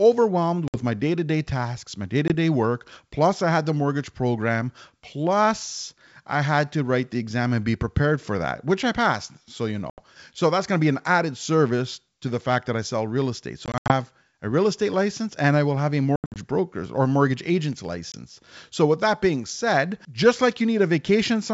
overwhelmed with my day to day tasks, my day to day work. Plus, I had the mortgage program. Plus, I had to write the exam and be prepared for that, which I passed, so you know. So that's going to be an added service to the fact that I sell real estate. So I have a real estate license and I will have a mortgage broker's or mortgage agent's license. So with that being said, just like you need a vacation